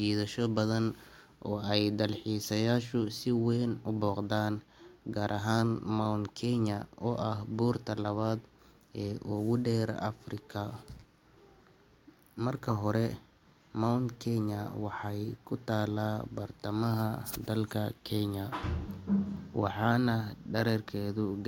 jiidasho badan oo ay dalxiisayaashu si weyn u booqdaan, gaar ahaan Mount Kenya oo ah buurta labaad ee ugu dheer Afrika. Marka hore, Mount Kenya waxay ku taallaa bartamaha dalka Kenya, waxaana dhererkeedu